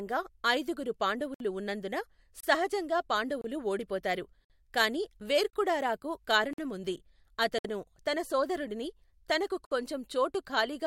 ఐదుగురు పాండవులు ఉన్నందున సహజంగా పాండవులు ఓడిపోతారు, కాని వెర్కుడారాకు కారణం ఉంది, అతను తన సోదరుడిని తనకు కొంచెం చోటు ఖాళీగా